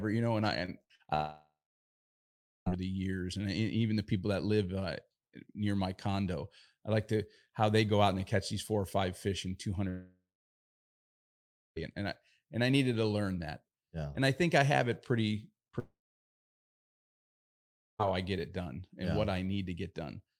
ever you know, and I and I the years, and I, even the people that live uh, near my condo. I like to how they go out and they catch these four or five fish in 200 And, and I, and I needed to learn that. Yeah. And I think I have it pretty pretty how I get it done and yeah. what I need to get done.